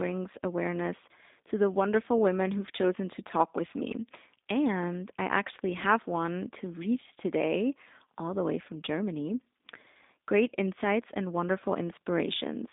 brings awareness to the wonderful women who've chosen to talk with me. And I actually have one to read today, all the way from Germany. Great insights and wonderful inspirations.